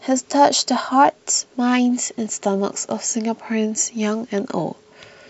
has touched the hearts minds and stomachs of Singaporeans young and old